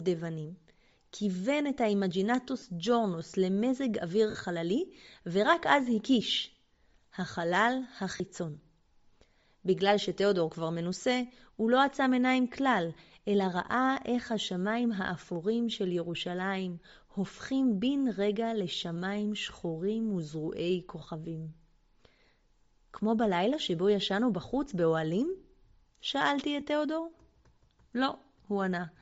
הדובדבנים, כיוון את האימג'ינטוס ג'ורנוס למזג אוויר חללי, ורק אז הקיש. החלל החיצון. בגלל שתיאודור כבר מנוסה, הוא לא עצם עיניים כלל, אלא ראה איך השמיים האפורים של ירושלים הופכים בן רגע לשמיים שחורים וזרועי כוכבים. כמו בלילה שבו ישנו בחוץ באוהלים? שאלתי את תיאודור. לא, הוא ענה.